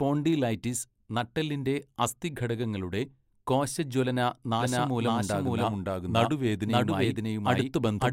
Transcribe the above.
spondylitis, നട്ടെല്ലിന്റെ അസ്ഥി ഘടകങ്ങളുടെ കോശജ്വലന നാശം മൂലമുണ്ടാകുന്ന നടുവേദനയുമായി അടുത്ത്